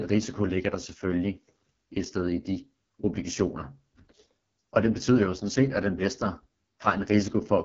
den risiko ligger der selvfølgelig et sted i de obligationer. Og det betyder jo sådan set, at investor har en risiko for at